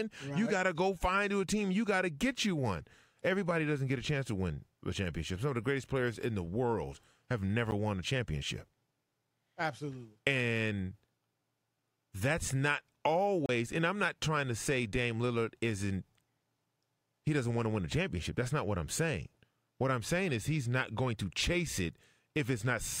Right. You got to go find you a team. You got to get you one. Everybody doesn't get a chance to win a championship. Some of the greatest players in the world have never won a championship. Absolutely. And that's not always. And I'm not trying to say Dame Lillard isn't. He doesn't want to win a championship. That's not what I'm saying. What I'm saying is he's not going to chase it if it's not